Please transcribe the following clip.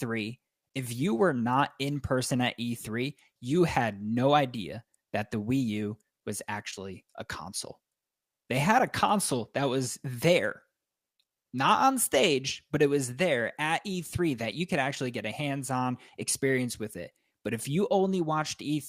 E3. If you were not in person at E3, you had no idea that the Wii U was actually a console. They had a console that was there, not on stage, but it was there at E3 that you could actually get a hands on experience with it. But if you only watched